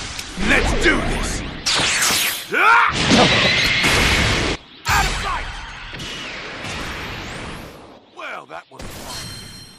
do this! Out sight! Well, that was fun.